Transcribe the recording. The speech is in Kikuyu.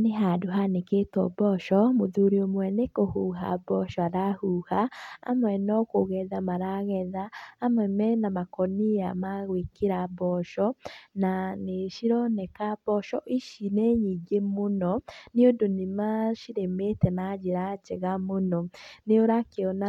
nĩ handũ hanĩkĩtwo mboco, mũthuri ũmwe nĩ kũhuha mboco arahuha, amwe no kũgetha maragetha, amwe mena makũnia ma gwĩkĩra mboco. Na nĩ cironeka mboco ici nĩ nyĩngĩ mũno nĩũndũ nĩ macirĩmĩire na njĩra njega mũno. Nĩ ũrakiona